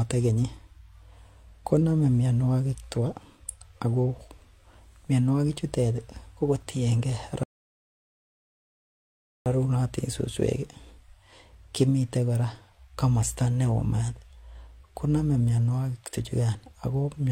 kenyit , koname mianogik tua ago miannuagik chutet ih kotienge rarunatin suswek kimiten kora kamasto neoo mat ih koname mianogik tuchugan Ako